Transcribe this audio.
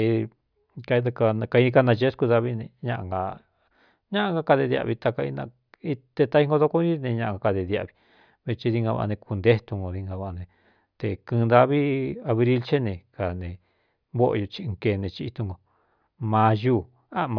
ne kaikanacescú daví ñaꞌ a ñáꞌa kákade diꞌvi ate tai ngo doko ntíí ne ñaꞌa akade diꞌvi veti dinga vꞌa né kuntétun nko dinga vaꞌa ne te kɨꞌɨ̄n davi abril ché ne ka ne vóꞌio ɨn kene chiitún nko mayú a